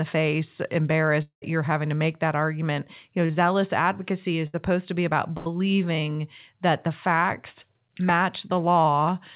the face, embarrassed that you're having to make that argument. You know, zealous advocacy is supposed to be about believing that the facts match the law